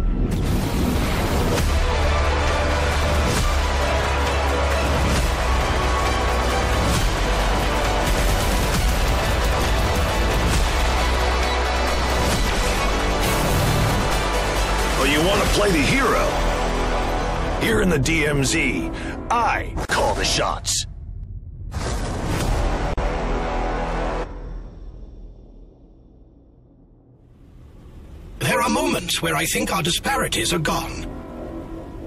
you want to play the hero, here in the DMZ, I call the shots. There are moments where I think our disparities are gone.